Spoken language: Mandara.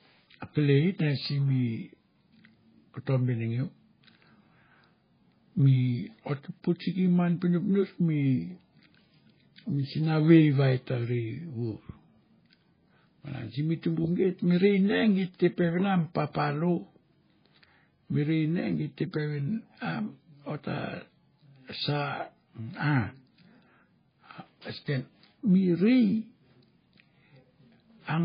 akelei ne simi koto benengeu, mi ot ta potsiki man pinopinots mi sinavei va eta rei vour. Malan simi tumbu geit mi rei ne git te peven va mi papalo, mi rei ne gi te pevenam ot ta sa ah. Mi rei a